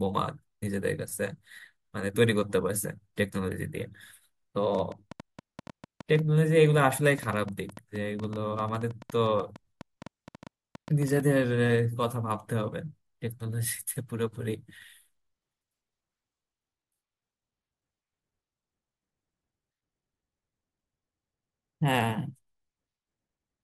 বোমা নিজেদের কাছে মানে তৈরি করতে পারছে টেকনোলজি দিয়ে তো টেকনোলজি এগুলো আসলে খারাপ দিক যে এগুলো আমাদের তো নিজেদের আহ, কথা ভাবতে হবে টেকনোলজিতে পুরোপুরি হ্যাঁ